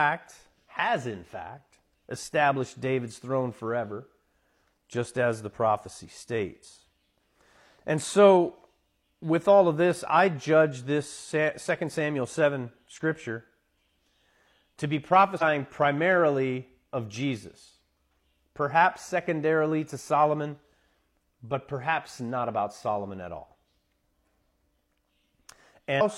fact, has in fact, established David's throne forever just as the prophecy states. And so, with all of this, I judge this 2 Samuel 7 scripture to be prophesying primarily of Jesus, perhaps secondarily to Solomon, but perhaps not about Solomon at all. And house